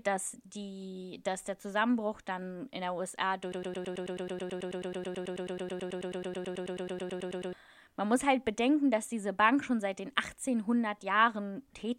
dass, die, dass der Zusammenbruch dann in der USA durch Man muss halt bedenken, dass diese Bank schon seit den 1800 Jahren tätig